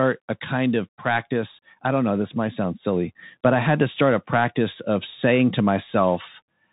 a kind of practice I don't know this might sound silly but I had to start a practice of saying to myself